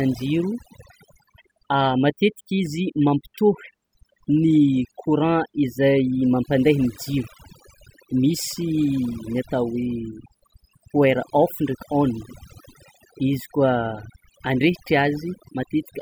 fandrehetan-jiro matetiky izy mampitôhy ny courant izay mampandaiha ny jiro, misy ny atao hoe power off ndraiky on, izy koa andrehitry azy matetiky